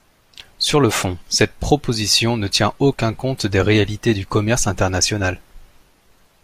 Sur le fond, cette proposition ne tient aucun compte des réalités du commerce international.